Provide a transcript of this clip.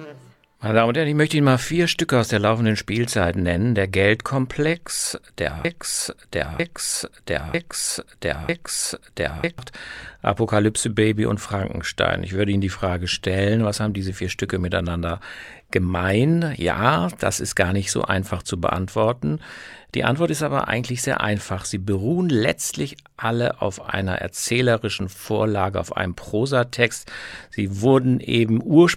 Damen und Herren, ich möchte Ihnen mal vier Stücke aus der laufenden Spielzeit nennen. Der Geldkomplex, der Apokalypse Baby und Frankenstein. Ich würde Ihnen die Frage stellen, was haben diese vier Stücke miteinander gemein? Ja, das ist gar nicht so einfach zu beantworten. Die Antwort ist aber eigentlich sehr einfach. Sie beruhen letztlich alle auf einer erzählerischen Vorlage, auf einem Prosatext. Sie wurden eben